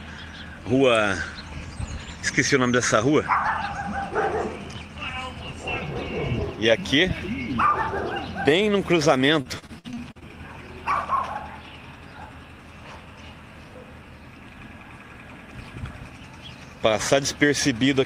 Rua. Esqueci o nome dessa rua. E aqui, bem num cruzamento. Passar despercebido